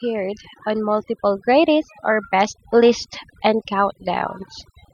appeared on multiple "greatest" or "best" lists and countdowns.